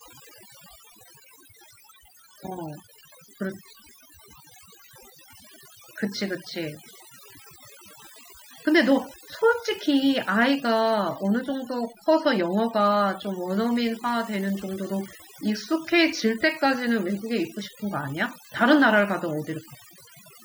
어. 그렇지. 그치, 그치. 근데 너 솔직히 아이가 어느 정도 커서 영어가 좀 원어민화 되는 정도로 익숙해질 때까지는 외국에 있고 싶은 거 아니야? 다른 나라를 가든 어디를 가든.